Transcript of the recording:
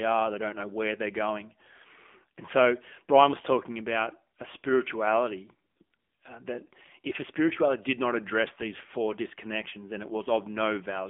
are. They don't know where they're going. And so Brian was talking about a spirituality uh, that if a spirituality did not address these four disconnections, then it was of no value